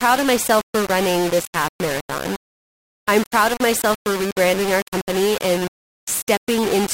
proud of myself for running this half marathon. I'm proud of myself for rebranding our company and stepping into